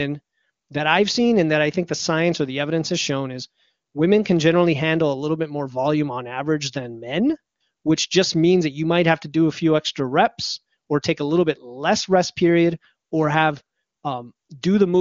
that I've seen and that I think the science or the evidence has shown is women can generally handle a little bit more volume on average than men, which just means that you might have to do a few extra reps or take a little bit less rest period or have um, do the